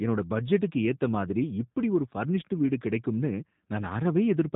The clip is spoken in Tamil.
என்னோட பட்ஜெட்டுக்கு ஏத்த மாதிரி இப்படி ஒரு ஃபர்னிஷ்டு வீடு கிடைக்கும்னு நான் அறவே